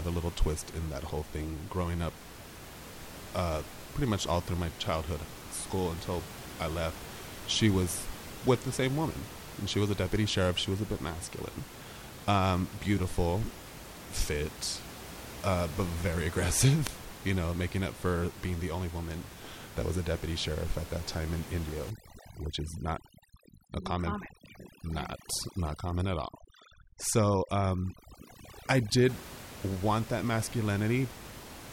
little twist in that whole thing. Growing up, uh, pretty much all through my childhood, school until I left, she was with the same woman. And she was a deputy sheriff. She was a bit masculine, um, beautiful, fit, uh, but very aggressive, you know, making up for being the only woman that was a deputy sheriff at that time in Indio, which is not a common, sure. not right. not common at all. So um, I did want that masculinity